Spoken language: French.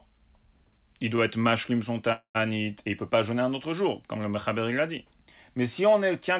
il doit être mashlim son et il peut pas jeûner un autre jour, comme le Mechaber il l'a dit. Mais si on est tient